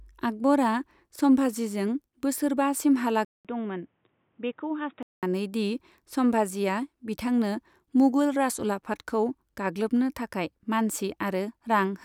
आकबरआ सम्भाजीजों बोसोरबासिमहालागै दंमोन, बेखौ हास्थायनानै दि सम्भाजीआ बिथांनो मुगल राजउलाफातखौ गाग्लोबनो थाखाय मानसि आरो रां